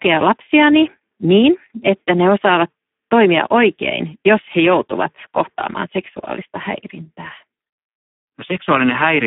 tukea lapsiani niin, että ne osaavat toimia oikein, jos he joutuvat kohtaamaan seksuaalista häirintää? No seksuaalinen häirintä,